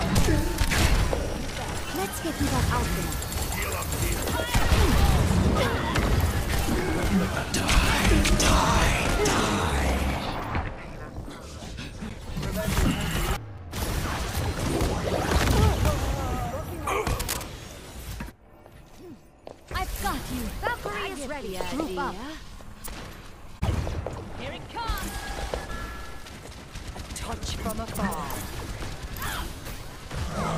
Let's get Die, die, die. I've got you. Valkyrie is ready. Group Here it comes. A touch from afar.